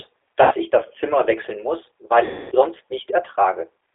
dass ich das Zimmer wechseln muss, weil sonst nicht ertrage.